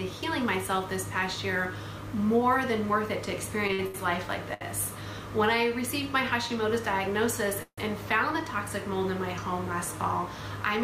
healing myself this past year more than worth it to experience life like this. When I received my Hashimoto's diagnosis and found the toxic mold in my home last fall, I